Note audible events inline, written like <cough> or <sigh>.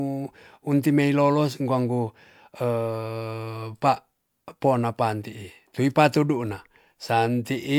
ung untimei lolos ung kangku <hesitation> pa pona pan tii tuipa tuduun na san tii